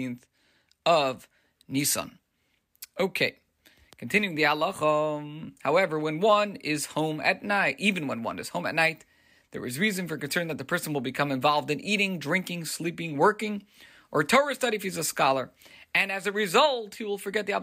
of Nisan. Okay. Continuing the halacha, however, when one is home at night, even when one is home at night, there is reason for concern that the person will become involved in eating, drinking, sleeping, working, or Torah study if he's a scholar, and as a result, he will forget the